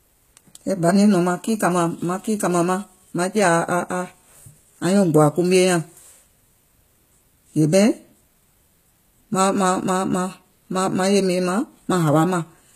E bà niŋ nɔ̀ŋ maŋ kiìkàmàŋ, maŋ kiìkàmàŋ maŋ, maŋ jè a a anyuùŋ gbòà kui mie nyàŋ, yèè ɓɛìŋ maŋ maŋ maŋ maŋ, maŋ yè miiŋ maŋ maŋ hàwa màŋ,